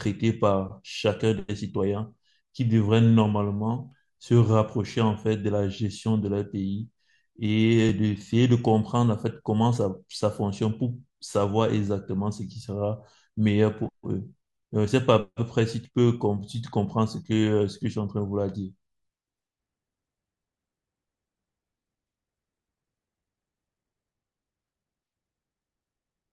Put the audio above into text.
traitée par chacun des citoyens qui devraient normalement se rapprocher en fait de la gestion de leur pays et d'essayer de comprendre en fait comment ça, ça fonctionne pour savoir exactement ce qui sera meilleur pour eux. Euh, Je sais pas à peu près si tu peux com- si tu comprends ce que, euh, ce que je suis en train de vouloir dire.